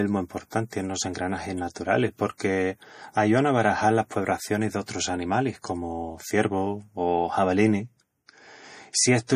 mu emportanti enos engranagis naturalis porque ayúan a barajal las puebracionis d'otrus animalis, comu ciervus o javalinis. Si estus